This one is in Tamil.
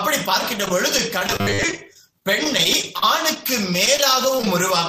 அப்படி பார்க்கின்ற பொழுது கடவுள் பெண்ணை ஆணுக்கு மேலாகவும்